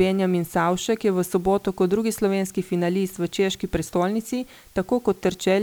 Benjamin Savšek je v soboto kot drugi slovenski finalist v češki prestolnici tako kot Terčeljeva